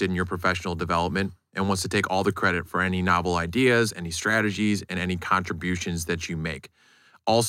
in your professional development and wants to take all the credit for any novel ideas, any strategies, and any contributions that you make.